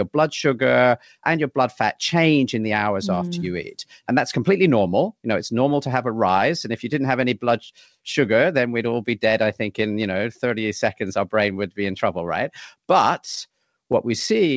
blood sugar and your blood fat change in the hours mm. after you eat. And that's completely normal. You know, it's normal to have a rise. And if you didn't have any blood sugar, then we'd all be dead, I think, in, you know, 30 seconds, our brain would be in trouble, right? But what we see